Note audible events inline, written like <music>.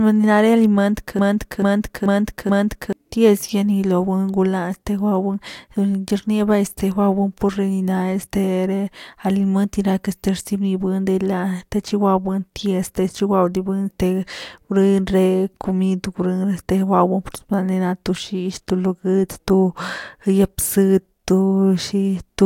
nare alimentkə kiesnani nowengola tedow chirniena ba estewawow por xenina este aliment nira este ni bibuen nilaa techiba buen tie este dii bua dirbete ruinre komid <unintelligible> nian toshii sto loguet sto yelepsi to